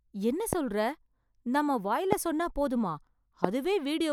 என்ன சொல்ற. நம்ம வாயில சொன்னா போதுமா, அதுவே வீடியோவை